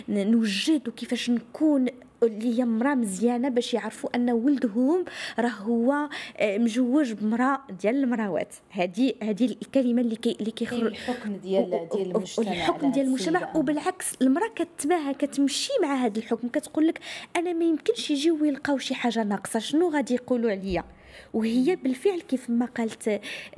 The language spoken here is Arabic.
نوجد وكيفاش نكون اللي هي مرا مزيانه باش يعرفوا ان ولدهم راه هو آه، مجوج بمراه ديال المراوات هذه هذه الكلمه اللي كي اللي كيخرج إيه، الحكم ديال ديال المجتمع الحكم ديال المجتمع وبالعكس المراه كتباها كتمشي مع هذا الحكم كتقول لك انا ما يمكنش يجيو يلقاو شي حاجه ناقصه شنو غادي يقولوا عليا وهي بالفعل كيف ما قالت